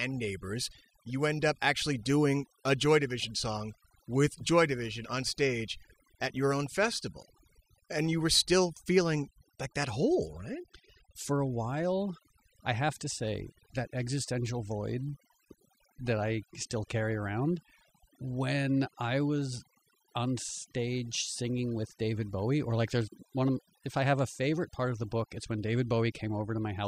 and neighbors. You end up actually doing a Joy Division song with Joy Division on stage at your own festival. And you were still feeling like that hole, right? For a while, I have to say that existential void that I still carry around when I was on stage singing with David Bowie, or like there's one, if I have a favorite part of the book, it's when David Bowie came over to my